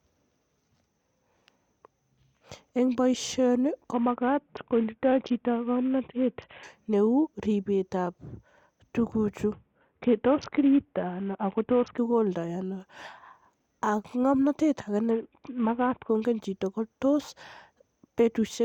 En boisioni komagat kotindo chito ng'omnotet kou ripet ab tuguchu, tos kiriptoi ano ako tos kikoldoi ano ak tos